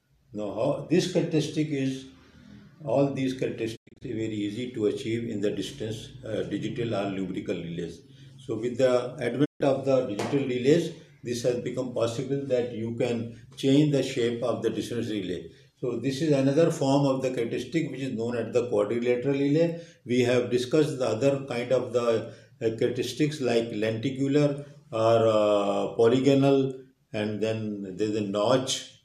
now how this characteristic is all these characteristics are very easy to achieve in the distance uh, digital or numerical relays so with the advent of the digital relays this has become possible that you can change the shape of the distance relay so this is another form of the characteristic which is known as the quadrilateral relay. We have discussed the other kind of the uh, characteristics like lenticular or uh, polygonal and then there is a notch